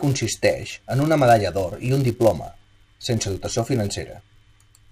consisteix en una medalla d'or i un diploma, sense dotació financera.